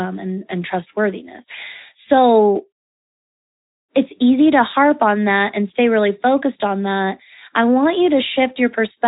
um, and, and trustworthiness so it's easy to harp on that and stay really focused on that. I want you to shift your perspective